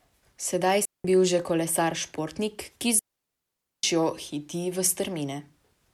Sedaj bil že kolesar športnik, ki močjo hiti v strmine.